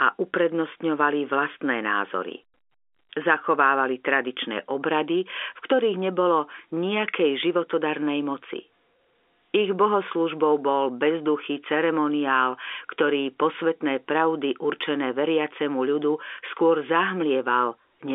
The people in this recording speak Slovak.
a uprednostňovali vlastné názory. Zachovávali tradičné obrady, v ktorých nebolo nejakej životodarnej moci. Ich bohoslužbou bol bezduchý ceremoniál, ktorý posvetné pravdy určené veriacemu ľudu skôr zahmlieval –